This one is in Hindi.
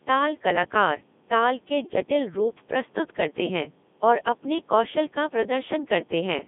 ताल कलाकार ताल के जटिल रूप प्रस्तुत करते हैं और अपने कौशल का प्रदर्शन करते हैं।